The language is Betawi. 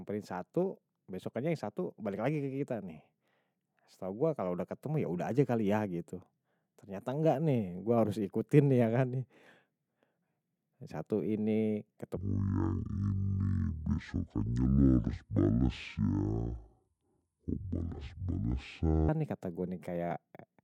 nyamperin satu, besokannya yang satu, balik lagi ke kita nih. Setelah gue kalau udah ketemu, ya udah aja kali ya gitu. Ternyata nggak nih, gue harus ikutin nih, ya kan nih. Satu ini, ketemu yang ini, besokannya lu harus bales ya. Kok bales-balesan nih, kata gue nih, kayak